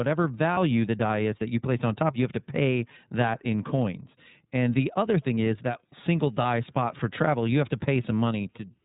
whatever value the die is that you place on top, you have to pay that in coins. And the other thing is that single die spot for travel, you have to pay some money to,